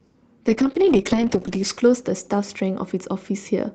the company declined to disclose the staff strength of its office here